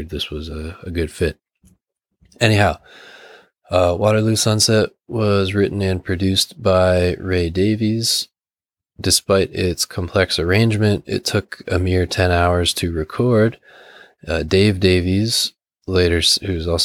this was a, a good fit. Anyhow, uh, Waterloo Sunset was written and produced by Ray Davies. Despite its complex arrangement, it took a mere 10 hours to record. Uh, Dave Davies later, who's also